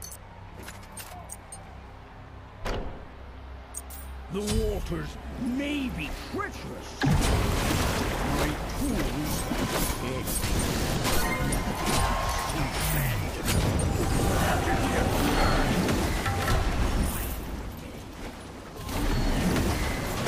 The waters may be treacherous. My tools are dead.